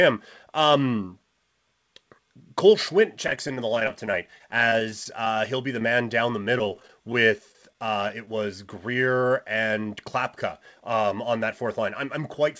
him um cole Schwindt checks into the lineup tonight as uh, he'll be the man down the middle with uh, it was Greer and Klapka um, on that fourth line. I'm, I'm quite